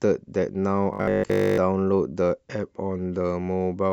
that now I can download the App on the mobile